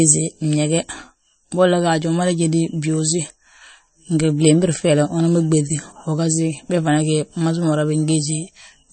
ngiisi bñege bolla gaaj umada jédi bjuusi, ngi blimbiri bŧeele. Unan biɓéŧi uga siigi be fana gí mmas ma húri yaa bingiisi